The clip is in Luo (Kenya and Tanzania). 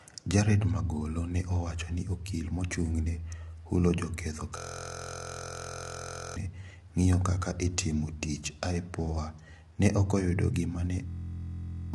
Jared Magolo ne owacho ni okil mochungne hulo joketho ngio kaka itimo tich(IPOA) ne okoyudo gima ne